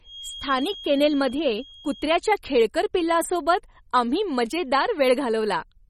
स्थानिक केनेलमध्ये कुत्र्याच्या खेळकर पिल्लासोबत आम्ही मजेदार वेळ घालवला.